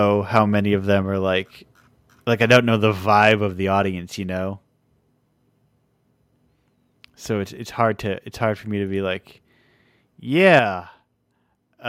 know how many of them are like, like I don't know the vibe of the audience, you know. So it's it's hard to it's hard for me to be like, yeah,